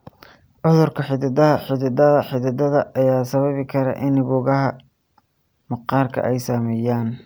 Cudurka xididada xididada xididada ayaa sababi kara in boogaha maqaarka ay sameeyaan.